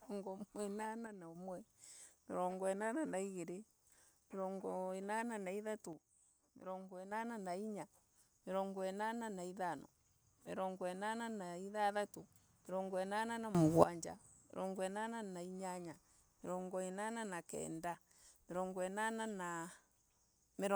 mirongo inana na imwe. mirongo inana na iri. mirongo inana na ithatu. mirongo inana na inya. mirongo inana na ithano. mirongo inana na ithathatu. mirongo inana na mugwanja. mirongo inana na inyanya mirongo inana na kenda. mirongo